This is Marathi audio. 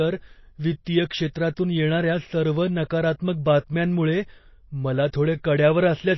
वित्तीय क्षेत्रातून येणाऱ्या सर्व नकारात्मक बातम्यांमुळे मला थोडे कड्यावर असल्यासारखे